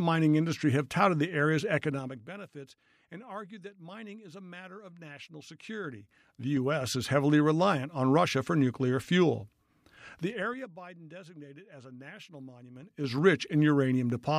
mining industry have touted the area's economic benefits and argued that mining is a matter of national security. The U.S. is heavily reliant on Russia for nuclear fuel. The area Biden designated as a national monument is rich in uranium